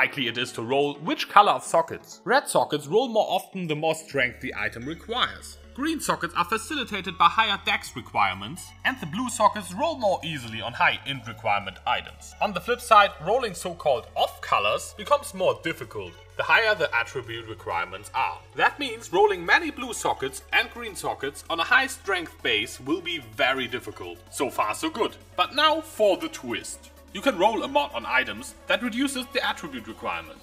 likely it is to roll which color of sockets. Red sockets roll more often the more strength the item requires. Green sockets are facilitated by higher dex requirements, and the blue sockets roll more easily on high int requirement items. On the flip side, rolling so-called off colors becomes more difficult the higher the attribute requirements are. That means rolling many blue sockets and green sockets on a high strength base will be very difficult. So far so good. But now for the twist. You can roll a mod on items that reduces the attribute requirements.